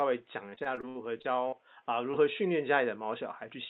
微讲一下如何教啊如何训练家里的毛小孩去